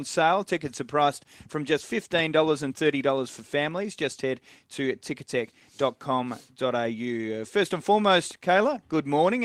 sale. Tickets are priced from just $15 and $30 for families. Just head to ticketek.com.au. First and foremost, Cayla, good morning